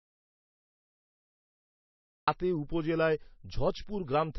রাতে উপজেলার ঝযপুর গ্রাম